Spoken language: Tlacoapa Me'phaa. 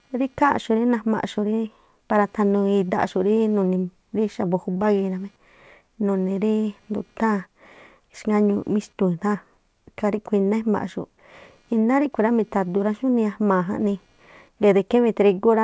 Rí ikháa̱nꞌxu̱ꞌ rí najmaaꞌxu̱ para thanuu idaꞌxu̱ꞌ rí nuun- nuni- rí xa̱bu̱ júbá ñajuanꞌxu̱ꞌ, nuni̱ rí itháa̱n xŋáñuuꞌ mixtu̱u̱n itháa̱n ikhaa ríꞌkhui̱ iná ejmaaꞌxu̱ꞌ. Iná ríꞌkhui̱ rá, mi̱tha̱du rá, xúnii a̱jma̱a̱ jaꞌnii